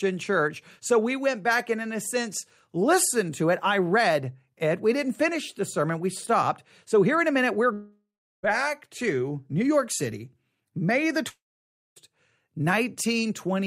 church. So we went back and, in a sense, listened to it. I read it. We didn't finish the sermon, we stopped. So here in a minute, we're back to New York City, May the 1922.